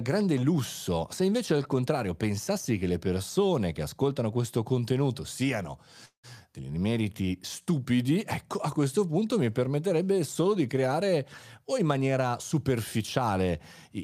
grande lusso. Se invece al contrario pensassi che le persone che ascoltano questo contenuto siano degli meriti stupidi, ecco, a questo punto mi permetterebbe solo di creare o in maniera superficiale i,